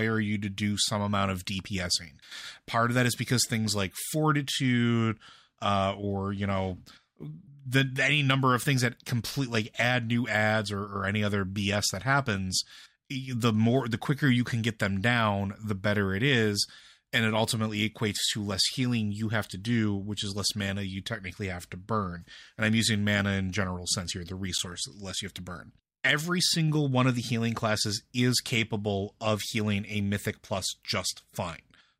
you to do some amount of DPSing. Part of that is because things like Fortitude, uh, or you know the any number of things that complete like add new ads or, or any other BS that happens, the more the quicker you can get them down, the better it is. And it ultimately equates to less healing you have to do, which is less mana you technically have to burn. And I'm using mana in general sense here, the resource the less you have to burn. Every single one of the healing classes is capable of healing a mythic plus just fine.